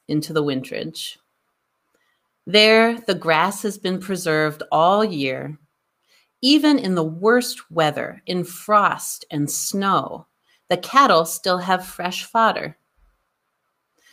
into the winterage. There, the grass has been preserved all year. Even in the worst weather, in frost and snow, the cattle still have fresh fodder.